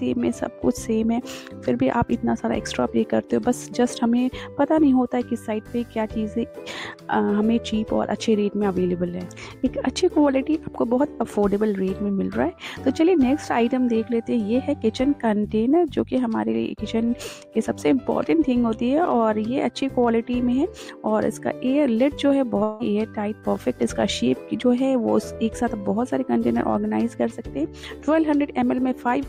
same है सब कुछ सेम है फिर भी आप इतना सारा एक्स्ट्रा पे करते हो बस जस्ट हमें पता नहीं होता है कि साइट पर क्या चीज़ें हमें चीप और अच्छे रेट में अवेलेबल रहा है एक अच्छी क्वालिटी आपको बहुत अफोर्डेबल रेट में मिल रहा है तो चलिए नेक्स्ट आइटम देख लेते हैं ये है किचन कंटेनर जो कि हमारे किचन की सबसे इम्पॉर्टेंट थिंग होती है और ये अच्छी क्वालिटी में है और इसका एयर लिट जो है बहुत एयर टाइट परफेक्ट इसका शेप जो है वो एक साथ बहुत सारे कंटेनर ऑर्गेनाइज कर सकते हैं ट्वेल्व हंड्रेड एम में फाइव